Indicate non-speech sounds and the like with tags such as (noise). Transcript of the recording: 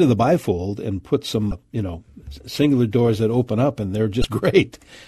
of the bifold and put some you know singular doors that open up and they're just (laughs) great